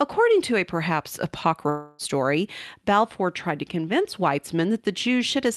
According to a perhaps apocryphal story, Balfour tried to convince Weizmann that the Jews should